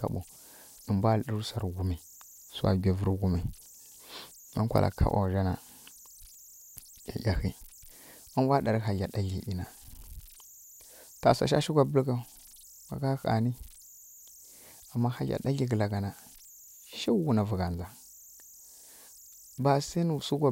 kobo nǝ mbwa dlǝrǝ swa ri ghumǝ swa gyivǝ ri ghum ma kula kobo zana ˈyiyighǝ ma mbwa ndari hyidlyi ɗatlǝ na ta sa shǝ ku bǝl ghuw ma hyidlyi ɗatlǝ kǝla ghana du nǝ vǝgha nja ba swa nu sǝ ku